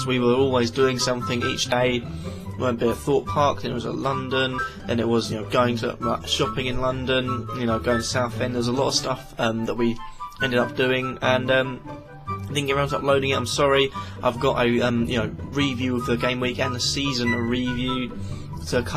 We were always doing something each day. We went to Thorpe Park, then it was at London, then it was, you know, going to shopping in London, you know, going to Southend. There's a lot of stuff um, that we ended up doing, and um, didn't around to uploading it, I'm sorry. I've got a um, you know review of the game week and the season review to